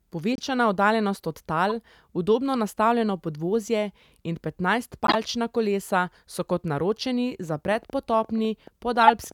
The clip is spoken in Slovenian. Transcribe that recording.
Povečana oddaljenost od tal, udobno nastavljeno podvozje in petnajstpalčna kolesa so kot naročeni za predpotopni podalpski